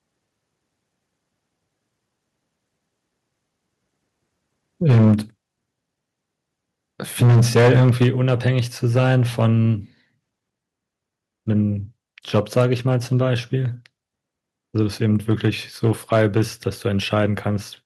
Eben finanziell irgendwie unabhängig zu sein von einem Job, sage ich mal zum Beispiel. Also dass du eben wirklich so frei bist, dass du entscheiden kannst,